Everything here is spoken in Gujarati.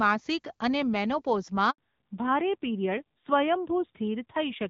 માસિક અને મેનોપોઝમાં ભારે પીરીયડ સ્વયંભૂ સ્થિર થઈ